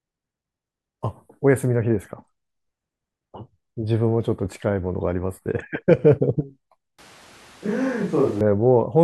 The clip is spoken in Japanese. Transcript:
あ、お休みの日ですか。自分もちょっと近いものがありますね。そうですね。もう本